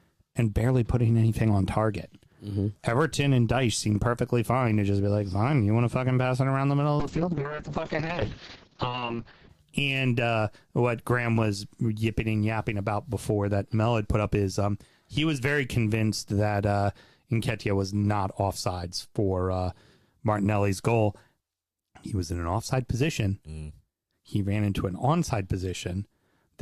and barely putting anything on target. Mm-hmm. Everton and Dyche seem perfectly fine to just be like, fine, you want to fucking pass it around the middle of the field? Go right the fuck ahead. Um, and uh, what Graham was yipping and yapping about before that Mel had put up is um, he was very convinced that uh, was not offsides for uh, Martinelli's goal. He was in an offside position. Mm. He ran into an onside position.